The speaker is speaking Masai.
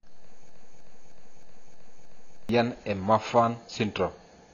emoyian e Marfan syndrome?